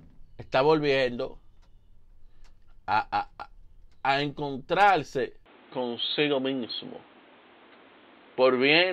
está volviendo a, a, a encontrarse consigo mismo, por viendo